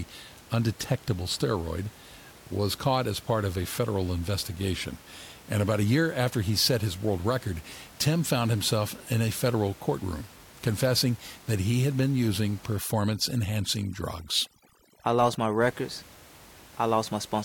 undetectable steroid was caught as part of a federal investigation. And about a year after he set his world record, Tim found himself in a federal courtroom, confessing that he had been using performance enhancing drugs. I lost my records, I lost my